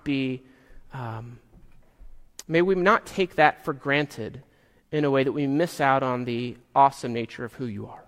be, um, may we not take that for granted in a way that we miss out on the awesome nature of who you are.